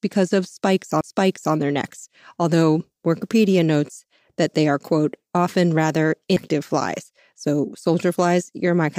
because of spikes on their necks, although Wikipedia notes that they are, quote, often rather inactive flies. So, soldier flies, you're my kind